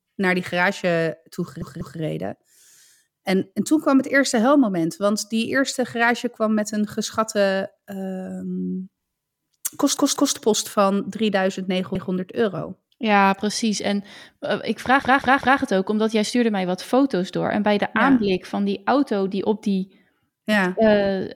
naar die garage toegereden. En, en toen kwam het eerste helmoment. Want die eerste garage kwam met een geschatte um, kostenpost van 3900 euro. Ja, precies. En eh, ik vraag het ook omdat jij stuurde mij wat foto's door. En bij de aanblik van die auto die op die ja. Eh,